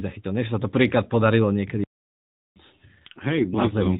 zachytil, nie? že sa to prvýkrát podarilo niekedy Hej, boli na zemi.